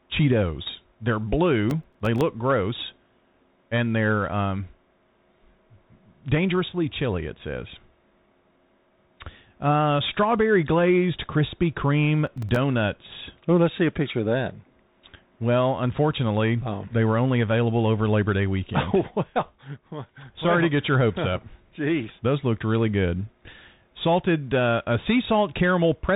Cheetos. They're blue. They look gross, and they're um, dangerously chilly. It says. Uh, strawberry glazed Krispy Kreme donuts. Oh, let's see a picture of that. Well, unfortunately, oh. they were only available over Labor Day weekend. well, well, Sorry to get your hopes up. Jeez. Those looked really good. Salted uh, a sea salt caramel